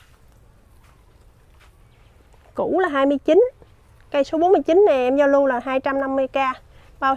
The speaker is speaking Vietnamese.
cũ là 29 cây số 49 này em giao lưu là 250k bao